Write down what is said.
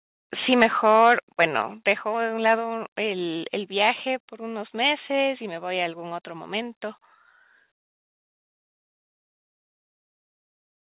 Sí, mejor, bueno, dejo de un lado el, el viaje por unos meses y me voy a algún otro momento.